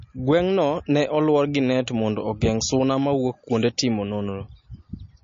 Gweng' no ne olwor gi net mondo ogeng' suna maowuok kuonde timo nonro.